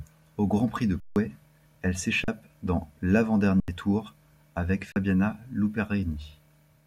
Au Grand Prix de Plouay, elle s'échappe dans l'avant dernier tour avec Fabiana Luperini.